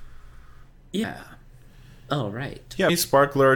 Yeah. All right. Yeah, Spark